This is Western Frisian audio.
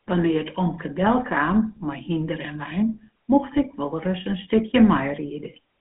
Wannear't omke delkaam mei hynder en wein mocht ik wolris in stikje meiride.